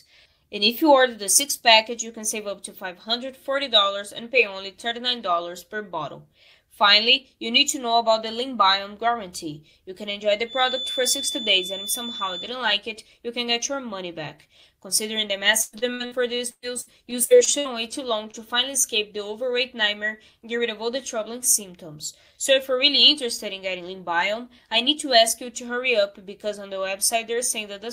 And if you order the 6 package, you can save up to $540 and pay only $39 per bottle. Finally, you need to know about the Lean Biome guarantee. You can enjoy the product for 60 days and if somehow you didn't like it, you can get your money back. Considering the massive demand for these pills, users shouldn't wait too long to finally escape the overweight nightmare and get rid of all the troubling symptoms. So if you're really interested in getting Lean Biome, I need to ask you to hurry up because on the website they're saying that the